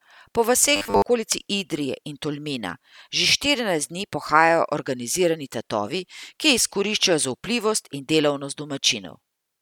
Po vaseh v okolici Idrije in Tolmina že štirinajst dni pohajajo organizirani tatovi, ki izkoriščajo zaupljivost in delavnost domačinov.